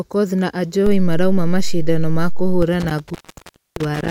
okoth na ajowi marauma mashidano ma kũhũrana